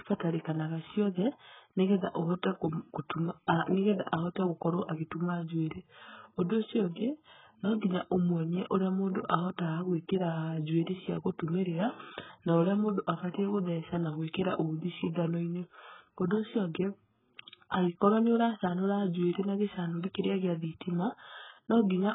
ibatarĩkanaga ciothe, nĩgetha ũhote gũtuma nĩgetha ahote gũkorwo agĩtuma njuĩrĩ, ũndũ ũcio ũngĩ, no nginya ũmwonie ũrĩa mũndũ ahotaga gwĩkĩra njuĩrĩ cia gũtumĩrĩra, na ũrĩa mũndũ abatie gũtheca na gwĩkĩra uthi cindano-inĩ, ũndũ ũcio ũngĩ, angĩkorwo nĩ ũracanũra njuĩrĩ na gĩcanũri kĩrĩa gĩa thitima, no nginya